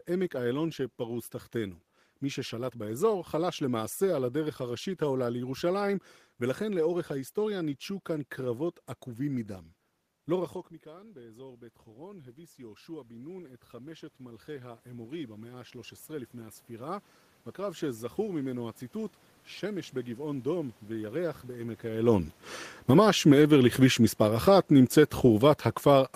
עמק איילון שפרוס תחתנו. מי ששלט באזור חלש למעשה על הדרך הראשית העולה לירושלים, ולכן לאורך ההיסטוריה ניטשו כאן קרבות עקובים מדם. לא רחוק מכאן, באזור בית חורון, הביס יהושע בן נון את חמשת מלכי האמורי במאה ה-13 לפני הספירה, בקרב שזכור ממנו הציטוט "שמש בגבעון דום וירח בעמק האלון". ממש מעבר לכביש מספר אחת נמצאת חורבת הכפר אמאוס